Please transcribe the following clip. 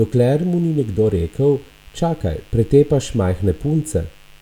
Dokler mu ni nekdo rekel: 'Čakaj, pretepaš majhne punce?